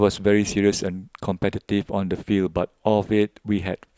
was very serious and competitive on the field but off it we had